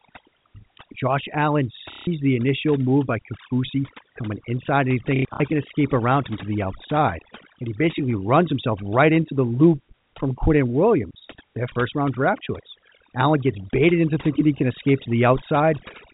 Josh Allen sees the initial move by Kaufusi coming inside and he thinks, I can escape around him to the outside. And he basically runs himself right into the loop from Quinnen Williams, their first round draft choice. Allen gets baited into thinking he can escape to the outside.